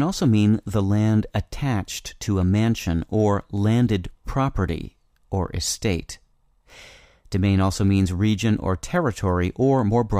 also mean the land attached to a mansion or landed property or estate. Demesne also means region or territory or, more